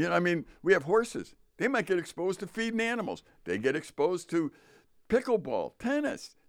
You know, I mean, we have horses. They might get exposed to feeding animals. They get exposed to pickleball, tennis.